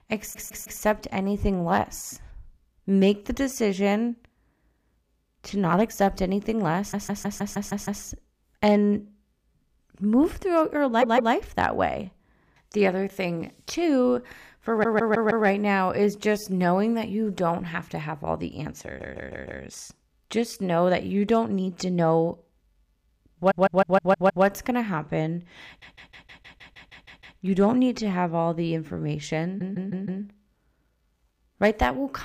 accept anything less? make the decision to not accept anything less and move throughout your life that way. The other thing, too, for right now is just knowing that you don't have to have all the answers. Just know that you don't need to know what's going to happen. You don't need to have all the information, right? That will